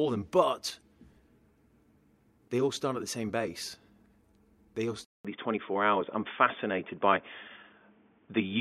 them, but they all start at the same base. They all start with these 24 hours. I'm fascinated by the